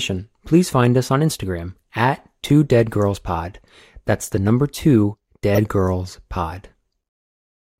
please find us on Instagram at Two Dead Girls Pod. That's the number two Dead Girls Pod.